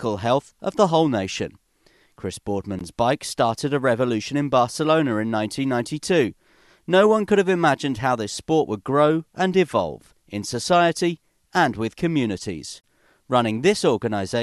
health of the whole nation. Chris Boardman's bike started a revolution in Barcelona in 1992. No one could have imagined how this sport would grow and evolve in society and with communities. Running this organisation